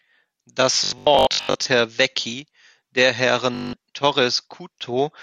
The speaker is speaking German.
Das Wort hat Herr Vecchi, der Herrn Torres Couto